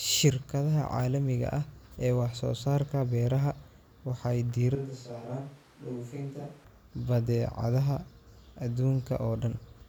Shirkadaha caalamiga ah ee wax-soo-saarka beeraha waxay diiradda saaraan dhoofinta badeecadaha adduunka oo dhan.